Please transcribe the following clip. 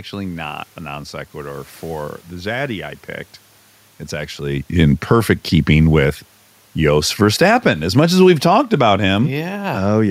actually not a non sequitur for the Zaddy I picked. It's actually in perfect keeping with Jos Verstappen. As much as we've talked about him, yeah, oh yeah,